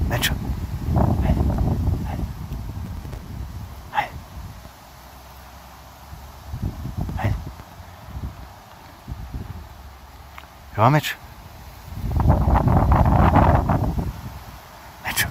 Metro. Hey. Hey. Hey. Hey. Go on, Metro.